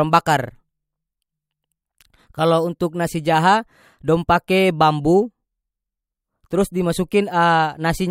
bakar kalo untuk nasi jaha dong pake bambu trus dimasukin nasinya